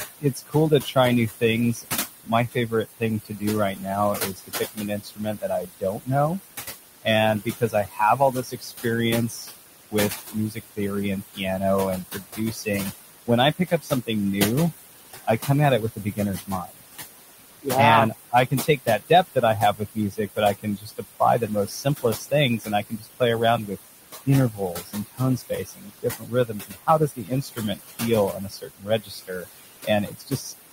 it's cool to try new things. My favorite thing to do right now is to pick up an instrument that I don't know. And because I have all this experience with music theory and piano and producing, when I pick up something new, I come at it with a beginner's mind. Yeah. And I can take that depth that I have with music, but I can just apply the most simplest things and I can just play around with intervals and tone spacing and different rhythms and how does the instrument feel in a certain register and it's just